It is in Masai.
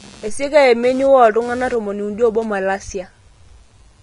Esika emeni woltunganak 31 Malaysia.